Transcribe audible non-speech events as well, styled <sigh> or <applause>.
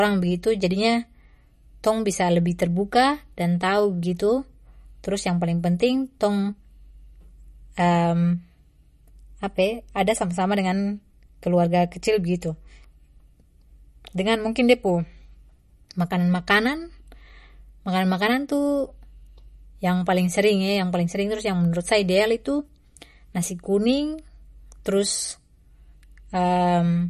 orang begitu jadinya tong bisa lebih terbuka dan tahu begitu, trus yang paling penting tong <hesitation> ada sama sama dengan keluarga kecil begitu, dengan mungkin de pu makanan makanan, makanan makanan tu yang paling sering eh yang paling sering terus yang menurut sa ideal itu nasi kuning terus.